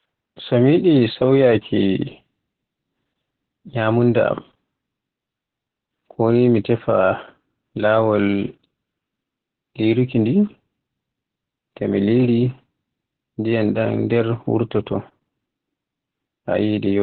So mi yidi sauyaaki ñyamunda am ko mi tefay laawol liruuki ndi. To mi liri ndiyam ɗan nder wurtoto ayi ɗi